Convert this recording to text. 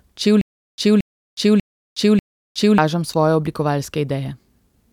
Čevlji izražam svoje oblikovalske ideje.